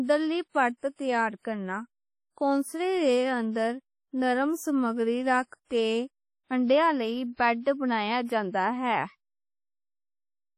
اندر دی پتّی تیار کرنا۔ کونسلا دے اندر نرم سمگری رکھ کے انڈاں لئی بیڈ بنیا جاندا اے۔